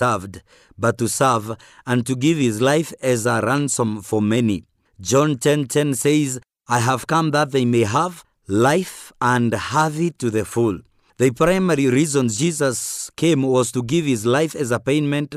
served, but to serve, and to give his life as a ransom for many. John 10:10 says, "I have come that they may have life and have it to the full." The primary reason Jesus came was to give his life as a payment